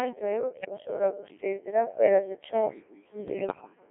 Abandi bayoboke bashobora gusezera kubera Micombero